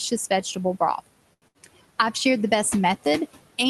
vegetable broth. I've shared the best method